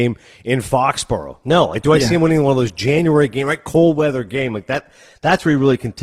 in Foxborough? No. Like, do I yeah. see him winning one of those January game, right? Cold weather game. Like that, that's where you really can